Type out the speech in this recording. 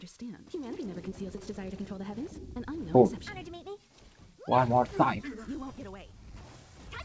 understand. Humanity never conceals its desire to control the heavens, and I'm no Ooh. exception. Honor to meet me. One more time. You won't get away. Time